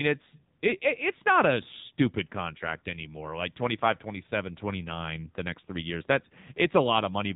it's it, it's not a stupid contract anymore. Like 25, 27, 29, the next three years. That's it's a lot of money,